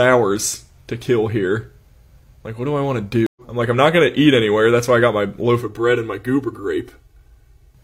hours to kill here. Like, what do I want to do? I'm like, I'm not going to eat anywhere. That's why I got my loaf of bread and my goober grape.